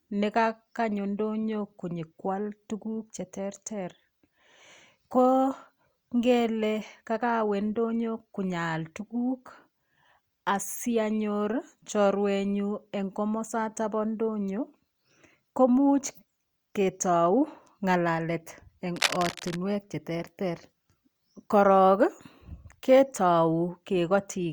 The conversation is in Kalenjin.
nekakanyo ndonyo konyikwal tukuk cheterter ko ngele kakawe ndonyo konyaal tukuk asianyor chorwenyu eng' komosata bo ndonyo komuuch ketou ng'alet eng' ortinwek cheterter korok ketou kekotikei